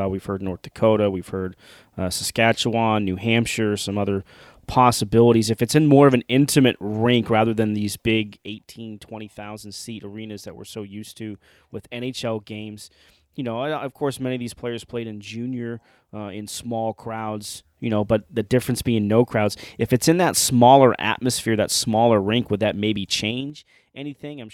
We've heard North Dakota, we've heard uh, Saskatchewan, New Hampshire, some other possibilities if it's in more of an intimate rink rather than these big 18 20,000 seat arenas that we're so used to with NHL games you know of course many of these players played in junior uh, in small crowds you know but the difference being no crowds if it's in that smaller atmosphere that smaller rink would that maybe change anything i'm